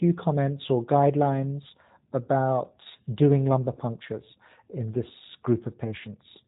few comments or guidelines about doing lumbar punctures in this group of patients.